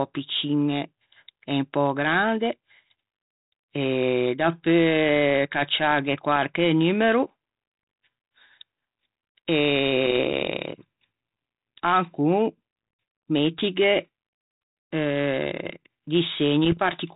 picciñe un pö grande, dapeu cacciâghe quarche numero e ancon mettighe eh di segni particolæ